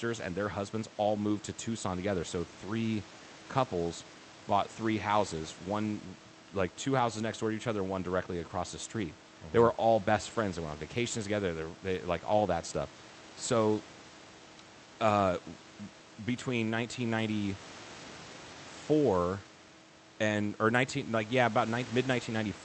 and their husbands all moved to Tucson together. So three couples bought three houses, one like two houses next door to each other, one directly across the street. Mm-hmm. They were all best friends. They went on vacations together. They're, they like all that stuff. So, uh, between 1994 and or 19 like yeah about mid 1994